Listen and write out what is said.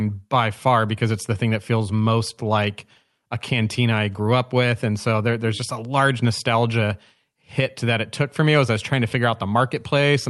by far because it's the thing that feels most like a cantina I grew up with, and so there, there's just a large nostalgia hit that it took for me. As I was trying to figure out the marketplace,